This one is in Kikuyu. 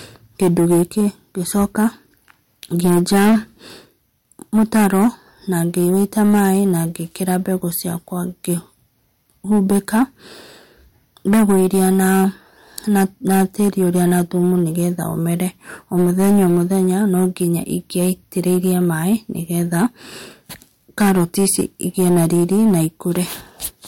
kĩndũ gĩkĩ, gĩcoka gĩenja mũtaro na gĩwĩita maĩ na gĩ ikĩra mbegũ ciakwa na gĩhũmbĩka mbegũ ĩrĩa na tarĩ ũrĩ na thũmũ nĩgetha ũmere o mũthenya o mũthenya no ngĩnya ĩgaiterĩire maĩ nĩ getha karatĩ ici igĩe na rĩrĩ na ikũre.